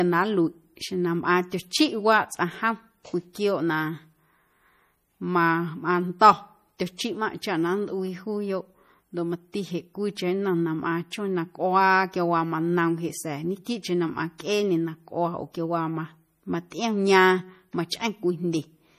na nluiꞌ xeⁿ na mꞌaaⁿ tyochiꞌ waaꞌ tsꞌaⁿ jom cwii quiooꞌ na ma mꞌaaⁿndo̱ tyochiꞌmꞌaⁿꞌ chaꞌ na nntꞌuii juuyoꞌ ndoꞌ mati jeꞌ cwiicheⁿ nnom na mꞌaaⁿ chmeiiⁿ na cꞌuaa quiawaa manoom jeꞌ sa̱a̱ ñequiiꞌcheⁿ na mꞌaⁿcꞌeeñe na cꞌuaa oo quiawaa ma matꞌiomyaaⁿ machꞌeⁿ cwii jndye